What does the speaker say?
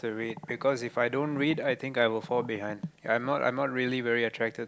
to read because If i don't read I think I will fall behind I'm not I'm not really very attracted